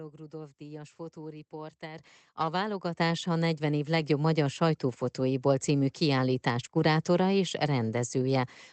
Rudolf díjas fotóriporter, a válogatás a 40 év legjobb magyar sajtófotóiból című kiállítás kurátora és rendezője.